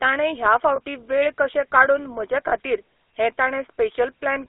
ताणें ह्या फावटीं वेळ कशे काडून म्हजे खातीर हे ताणें स्पेशल प्लेन